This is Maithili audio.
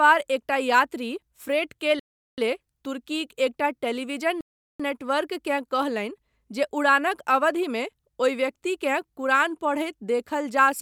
एकटा यात्री फ्रैट केले तुर्कीक एकटा टेलीविजन नेटवर्ककेँ कहलनि जे उड़ानक अवधिमे ओहि व्यक्तिकेँ कुरान पढ़ैत देखल जा